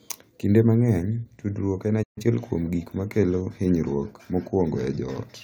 Kinde mang’eny, tudruok en achiel kuom gik ma kelo hinyruok mokwongo e joot